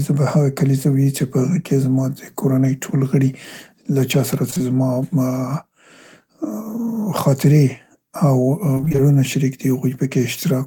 به هغه کلیزه وي چې په هغه کې زما د کورنۍ ټول غړي ، له چا سره چې زما ا ا ه ا ا خاطرې او ویاړونه شریک دي هغوی په کې اشتراک